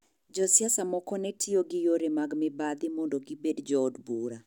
Josiasa moko ne tiyo gi yore mag mibadhi mondo gibedo jood bura.